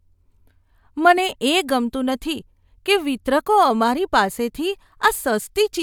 મને એ ગમતું નથી કે વિતરકો અમારી પાસેથી આ સસ્તી